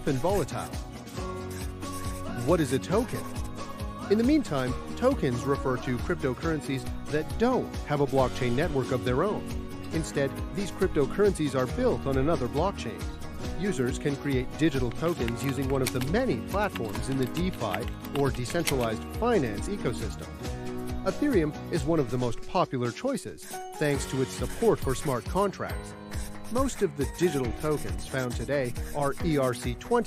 often volatile. What is a token? In the meantime, tokens refer to cryptocurrencies that don't have a blockchain network of their own. Instead, these cryptocurrencies are built on another blockchain. Users can create digital tokens using one of the many platforms in the DeFi or decentralized finance ecosystem. Ethereum is one of the most popular choices, thanks to its support for smart contracts most of the digital tokens found today are ERC20